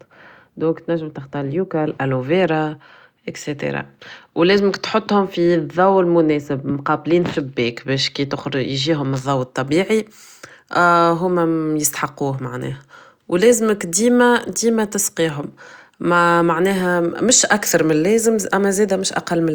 دونك تنجم تختار اليوكا الالوفيرا ect ولازمك تحطهم في الضوء المناسب مقابلين الشباك باش كي تخرج يجيهم الضوء الطبيعي هوما يستحقوه معناه و لازمك ديما ديما تسقيهم معناه مش اكثر من اللازم اما زاداومش اقل من